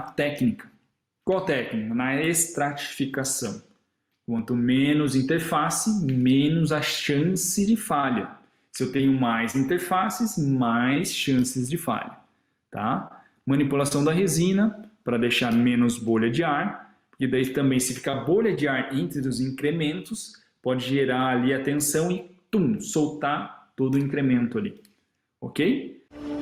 técnica. Qual técnica? Na estratificação. Quanto menos interface, menos a chance de falha. Se eu tenho mais interfaces, mais chances de falha. Tá? Manipulação da resina para deixar menos bolha de ar. E daí também, se ficar bolha de ar entre os incrementos, pode gerar ali a tensão e tum, soltar todo o incremento ali, ok?